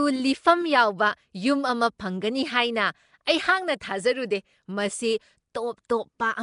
ꯂꯤꯐꯝ ꯌꯥꯎꯕ ꯌꯨꯝ ꯑꯃ ꯐꯪꯒꯅꯤ ꯍꯥꯏꯅ ꯑꯩꯍꯥꯛꯅ ꯊꯥꯖꯔꯨꯗꯦ, ꯃꯁꯤ ꯇꯣꯞ ꯇꯣꯞꯄ